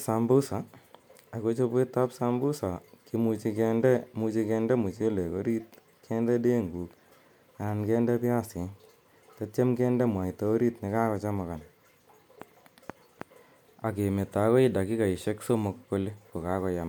sambusa ako chopet ap sambusa ko muchi kinde mchelek orit, kinde denguk anan kinde denguk anan kinde piasik tatiam kinde mwaita orit ne kakochemukan ak kemeto akoi dakikasishek somok ko ko kakoyam